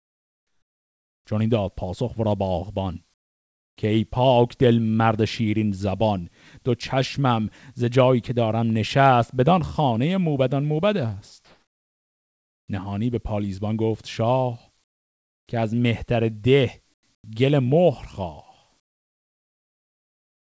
چون داد پاسخ ورا باغبان که ای پاک دل مرد شیرین زبان دو چشمم ز جایی که دارم نشست بدان خانه موبدان موبد است نهانی به پالیزبان گفت شاه که از مهتر ده گل مهر خواه